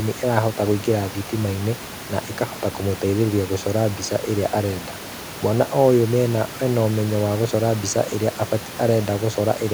ĩrahota gwĩkira thitima-inĩ, na cikahota kũmũteithĩrĩria gũcora mbica ĩrĩa arenda. Mwana o ũyũ ena ũmenyo wa gũcora mbica ĩrĩa arenda gũcora, ĩria